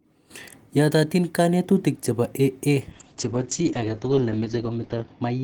Yatatin kanetutik chebo AA chebo chi age tugul ne mache kometa maiyek